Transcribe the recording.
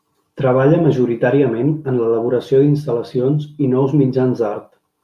Treballa majoritàriament en l'elaboració d'instal·lacions i nous mitjans d'art.